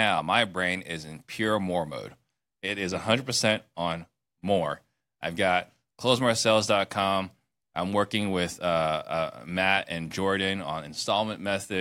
now my brain is in pure more mode. It is 100% on more. I've got closemarcells.com. I'm working with uh, uh, Matt and Jordan on installment method.